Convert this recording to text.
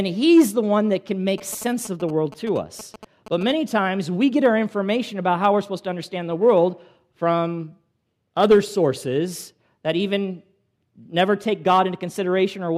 He's the one that can make sense of the world to us. But many times we get our information about how we're supposed to understand the world from other sources that even never take God into consideration or